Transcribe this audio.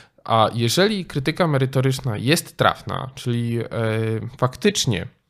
a jeżeli krytyka merytoryczna jest trafna, czyli e, faktycznie